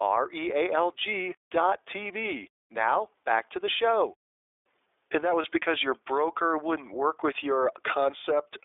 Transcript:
R E A L G dot TV. Now, back to the show. And that was because your broker wouldn't work with your concept